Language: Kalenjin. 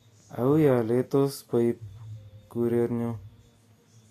Auyo letos boib kuretnyu